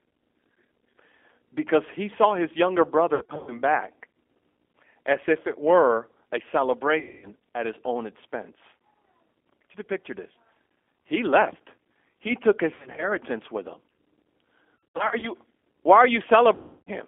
Because he saw his younger brother coming back as if it were a celebration at his own expense. Could you picture this? He left. He took his inheritance with him. Why are you why are you celebrating him?